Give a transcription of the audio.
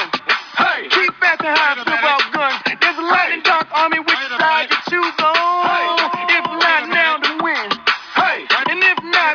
Hey, keep asking how I feel about guns. There's a light and dark army, which side you choose